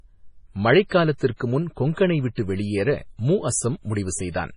மழைக்காலத்திற்கு முன் கொங்கனை விட்டு வெளியேற முஅஸ்ஸம் முடிவு செய்தான்.